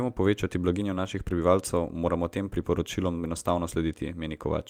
povečati blaginjo naših prebivalcev, moramo tem priporočilom enostavno slediti, meni Kovač.